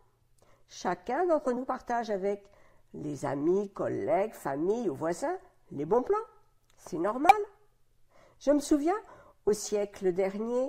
Chacun d'entre nous partage avec les amis, collègues, famille ou voisins les bons plans. C'est normal. Je me souviens, au siècle dernier.